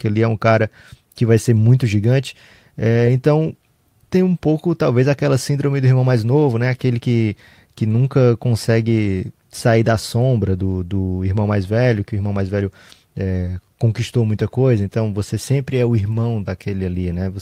que ele é um cara que vai ser muito gigante. É, então tem um pouco, talvez, aquela síndrome do irmão mais novo, né? Aquele que, que nunca consegue sair da sombra do, do irmão mais velho, que o irmão mais velho é, conquistou muita coisa. Então você sempre é o irmão daquele ali, né?